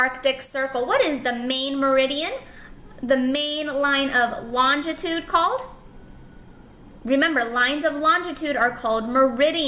Circle. What is the main meridian? The main line of longitude called? Remember, lines of longitude are called meridians.